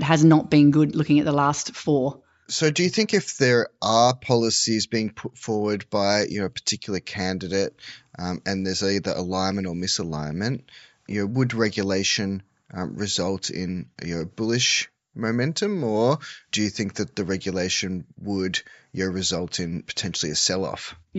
has not been good. Looking at the last four. So, do you think if there are policies being put forward by you know a particular candidate, um, and there's either alignment or misalignment, you know, would regulation um, result in you know, bullish momentum, or do you think that the regulation would you know, result in potentially a sell off?